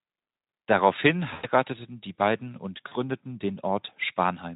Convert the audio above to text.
Daraufhin heirateten die beiden und gründeten den Ort Spanheim.